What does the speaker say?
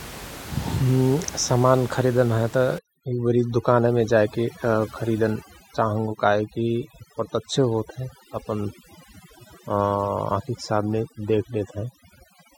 समान खरिदन हयत एकवरि दुकानयमे जायके खरिदन चाहङगो काहेकि प्रतक्ष होत हय अपन आँखिक सामने देखलेतहएं ।